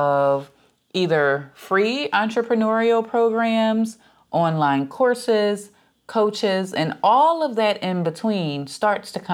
of either free entrepreneurial programs, online courses, coaches, and all of that in between starts to come